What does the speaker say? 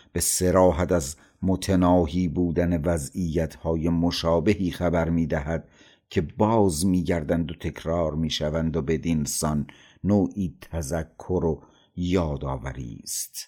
به سراحت از متناهی بودن وضعیت های مشابهی خبر می دهد که باز می گردند و تکرار می شوند و بدین سان نوعی تذکر و یادآوری است